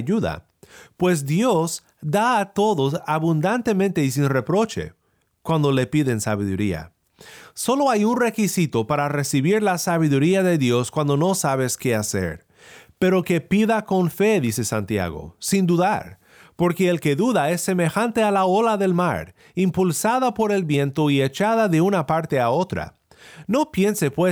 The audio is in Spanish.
ayuda. Pues Dios da a todos abundantemente y sin reproche cuando le piden sabiduría. Solo hay un requisito para recibir la sabiduría de Dios cuando no sabes qué hacer. Pero que pida con fe, dice Santiago, sin dudar, porque el que duda es semejante a la ola del mar, impulsada por el viento y echada de una parte a otra. No piense pues